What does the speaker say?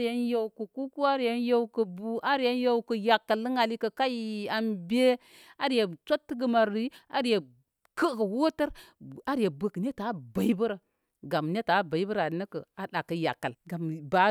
Arén yewkə kuku. Arén yewkə yakəl aiii in ai kə an bé. Aré sottəgə maroriyi. Are kəgə wotər. Are bəkə nettə a bəy bərə, gam nettə á bəy bərə nəkə a ɗakə yakəl nə bá